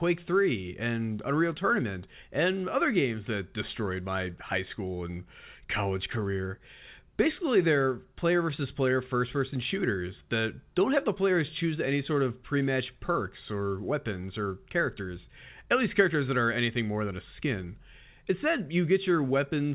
Quake 3 and Unreal Tournament and other games that destroyed my high school and college career. Basically, they're player versus player first person shooters that don't have the players choose any sort of pre match perks or weapons or characters, at least characters that are anything more than a skin. It said you get your weapons